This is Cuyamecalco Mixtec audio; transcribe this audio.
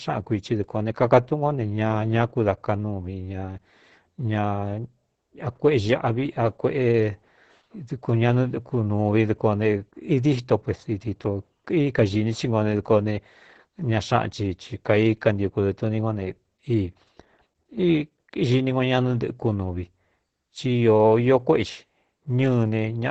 xáꞌan kuici dukuān ne kaka túꞌun ngó ne ña ña kuda ka nú vi ñañaakueꞌe ñaꞌvi a kueꞌe dɨkun ñanɨɨku nuvin dɨko ne idîto pesidito i kañini tí ngo ne dɨko ne ña xáꞌan chi kai kantiuku dɨ tuni nó ne ini ngo ñanɨ ntɨkú nuvi tí īō iō kuéꞌe i ñɨne